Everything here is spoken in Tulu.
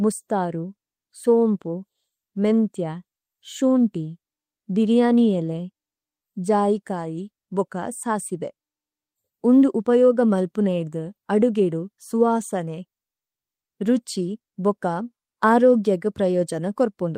ബിരിയനിയലി, ജാഇകാഈ, ബകാ, സാസിവിലി। ഉനദി ഉപയയഓഗമലപണിദ, അഡഗിഡി സവാസനഇ, രചി, ബകാ, ആരഓഗിയ� ജനകരപണഡരി।